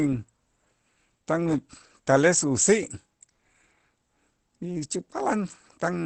in tan u- utales usi' y ixch'upaal tan